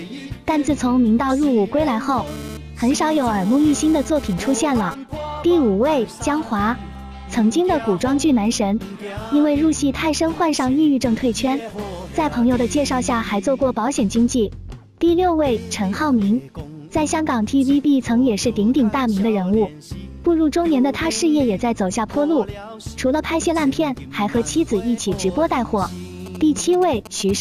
但自从明道入伍归来后，很少有耳目一新的作品出现了。第五位，江华，曾经的古装剧男神，因为入戏太深患上抑郁症退圈，在朋友的介绍下还做过保险经纪。第六位，陈浩民，在香港 TVB 曾也是鼎鼎大名的人物。步入中年的他，事业也在走下坡路，除了拍些烂片，还和妻子一起直播带货。第七位，徐